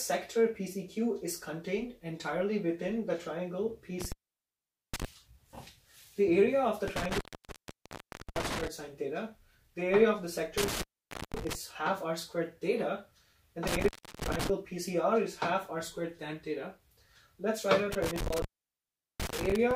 sector PCQ is contained entirely within the triangle The area of the sine theta. The area of the sector is half r squared theta. And the triangle PCR is half r squared tan theta. Let's write out